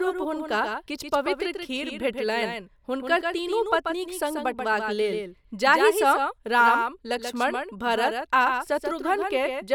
फलस्वरूप हुनका किछु पवित्र खीर भेटलनि हुनकर तीनू पत्नीक सङ्ग बँटबाक लेल, जाहिसँ राम, लक्ष्मण, भरत, आ शत्रुघ्न के